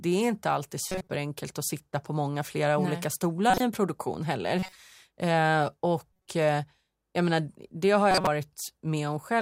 det är inte alltid superenkelt att sitta på många flera Nej. olika stolar i en produktion heller. Eh, och eh, jag menar, det har jag varit med om